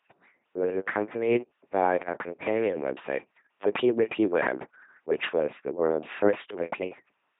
It was accompanied by a companion website, WikiWikiWeb, which was the world's first wiki.